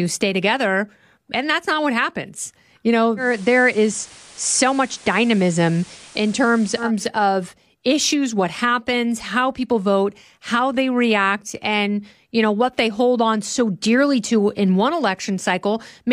stay together. And that's not what happens. You know, there there is so much dynamism in terms of issues, what happens, how people vote, how they react, and you know what they hold on so dearly to in one election cycle may